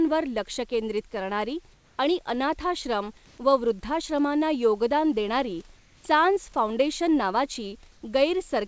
लक्ष केंद्रित करणारी आणि अनाथाश्रम व वृद्धाश्रमांना योगदान देणारी सांझ फाउंडेशन नावाची गैरसरकारी